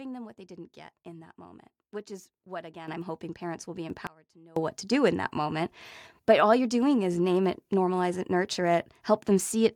them what they didn't get in that moment, which is what, again, I'm hoping parents will be empowered what to do in that moment. But all you're doing is name it, normalize it, nurture it, help them see it